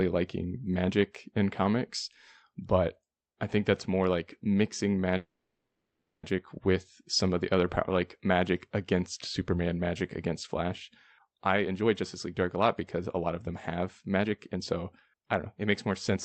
liking magic in comics, but I think that's more like mixing magic with some of the other power, like magic against Superman, magic against Flash. I enjoy Justice League Dark a lot because a lot of them have magic, and so I don't know. It makes more sense